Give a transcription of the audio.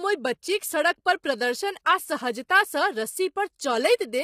ओहि बच्चीक सड़क पर प्रदर्शन आ सहजतासँ रस्सी पर चलैत